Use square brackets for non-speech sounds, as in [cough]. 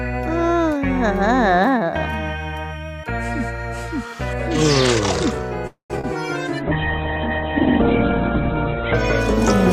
[laughs] I